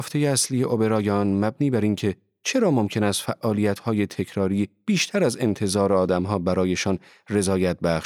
اصلی اوبرایان مبنی بر اینکه چرا ممکن است فعالیت های تکراری بیشتر از انتظار آدمها برایشان رضایت بخش